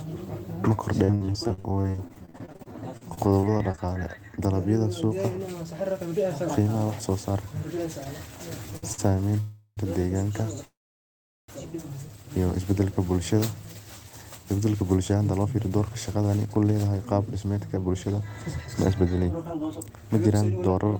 dulka dan wesan dalabyada qimaha wax sosarka samenta deganka iyo isbadalka bulshaada hadii lofiro qab ahanta isbadale majiraa dorar